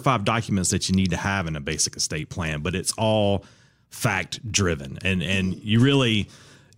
five documents that you need to have in a basic estate plan, but it's all fact driven. And and you really